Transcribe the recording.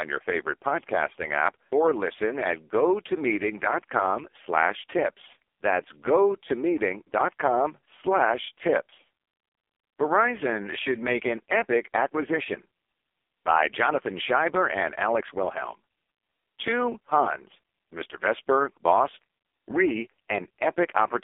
on your favorite podcasting app, or listen at gotomeeting.com slash tips. That's gotomeeting.com slash tips. Verizon should make an epic acquisition by Jonathan Shieber and Alex Wilhelm. To Hans, Mr. Vestberg, boss, re an epic